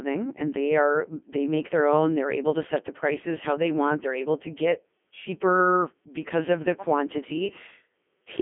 clothing, and they are they make their own. They're able to set the prices how they want. They're able to get cheaper because of the quantity.